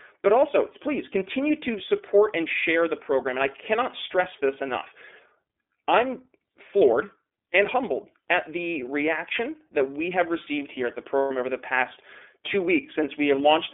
But also, please continue to support and share the program. And I cannot stress this enough. I'm floored and humbled at the reaction that we have received here at the program over the past two weeks since we have launched